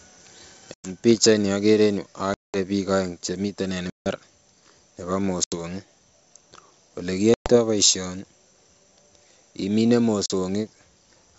pichait ni okere en yuu okere biik oeng chemiten en mbar nebo mosong'ik, elekiyoitoo boisioni imine mosong'ik